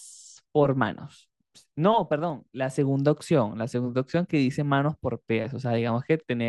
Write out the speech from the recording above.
por manos. No, perdón, la segunda opción, la segunda opción que dice manos por pies. O sea, digamos que tener,